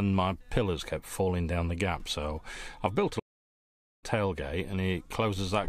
and my pillars kept falling down the gap. So I've built a tailgate, and it closes that